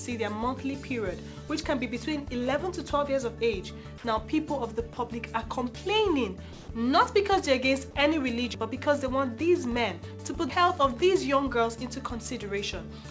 see their monthly period, which can be between 11 to 12 years of age. Now, people of the public are complaining not because they're against any religion, but because they want these men to put health of these young girls into consideration.